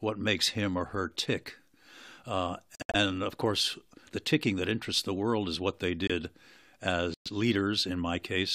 what makes him or her tick. Uh, and of course, the ticking that interests the world is what they did as leaders, in my case,